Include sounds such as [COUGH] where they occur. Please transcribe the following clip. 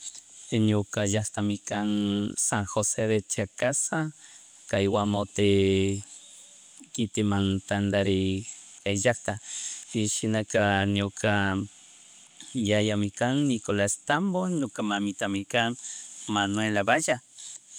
ñuka llacktami kan San Jòse de Chakasha kay Guamote [HESITATION] kitiman tatadik llackta y shinaka, ñuka [NOISE] yayami kan Nicolas Tambo ñuka mamita kan Manuela Valla